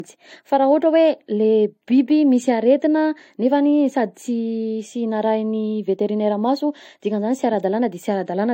fa raha ohatra hoe le biby misy aretina nefany sady sy sy narahin'ny veterinera maso dikan'izany sy ara-dalàgna de sy ara-dalàgna